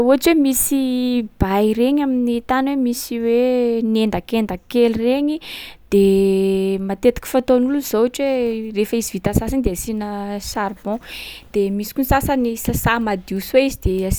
ohatsy hoe misy bay regny amin’ny tàna hoe misy hoe nendakendaky kely regny, de matetiky fataon’olo zao ohatra hoe refa izy vita sasa iny de asiana charbon. De misy koa ny sasany sasà madio soa izy de